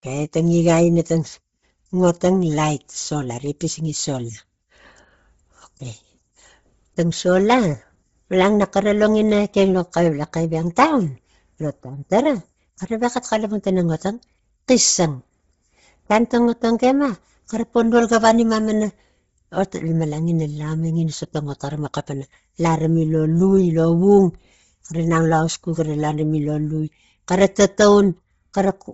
Okei tang igai ina tang ngotang lait ta solari pisingi tang sola okei tang sola malan nakara lo ngina lo xevieng taun lo taun tara xara xara vexa xalapang tana xisang gan ta otang ga ima xara po nol gavani mamana ot gi malan ngina lam e ngina sota ot laremi lo lui lovung xara inang lo haus xux xara laremi lo lui xara tataun xara